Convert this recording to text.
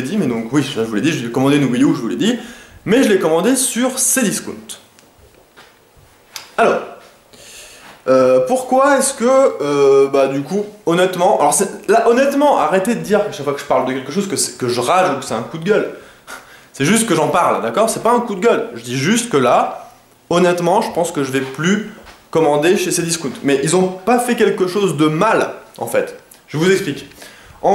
dit, mais donc oui, je vous l'ai dit, j'ai commandé une Wii U, je vous l'ai dit, mais je l'ai commandé sur Cdiscount. Alors, euh, pourquoi est-ce que, euh, bah du coup, honnêtement, alors là, honnêtement, arrêtez de dire à chaque fois que je parle de quelque chose que, que je rage ou que c'est un coup de gueule. c'est juste que j'en parle, d'accord C'est pas un coup de gueule. Je dis juste que là, honnêtement, je pense que je vais plus commander chez Cdiscount. Mais ils ont pas fait quelque chose de mal, en fait. Je vous explique. En